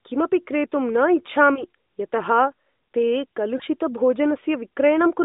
किमपि क्रेतुं न इच्छामि यतः ते कलुषितभोजनस्य विक्रयणं